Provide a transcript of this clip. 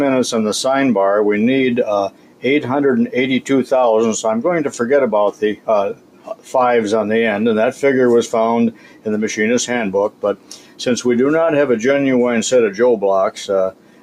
minutes on the sine bar, we need uh, 882,000, so I'm going to forget about the uh, fives on the end, and that figure was found in the machinist's handbook, but since we do not have a genuine set of Jo blocks, uh,